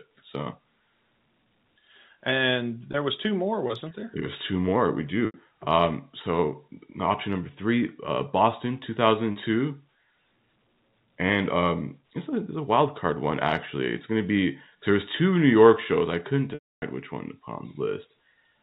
So, and there was two more, wasn't there? There was two more. We do. Um, so option number three, uh, Boston 2002, and um, it's a, it's a wild card one actually. It's gonna be because there's two New York shows. I couldn't decide which one to put on the list.